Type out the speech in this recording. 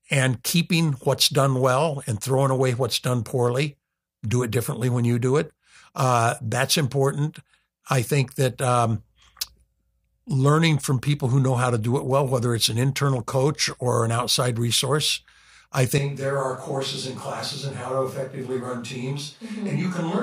and keeping what's done well and throwing away what's done poorly, do it differently when you do it. Uh, that's important. I think that um, learning from people who know how to do it well, whether it's an internal coach or an outside resource, I think there are courses and classes in how to effectively run teams. Mm-hmm. And you can learn